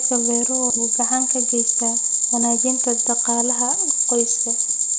beeruhu uu gacan ka geystaa wanaajinta dhaqaalaha qoyska.